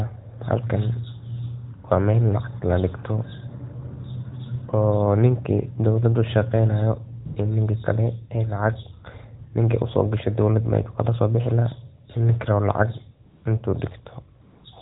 ah halkan wa meel lacag kadegtoh, oo ninki dowalada u shaqeynayo iyo ninkali ee lacag ninki usogashay meshi kalasobixilahay iyo ninki Kali lacag into degtoh